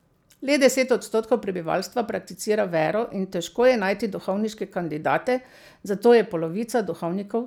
Le deset odstotkov prebivalstva prakticira vero in težko je najti duhovniške kandidate, zato je polovica duhovnikov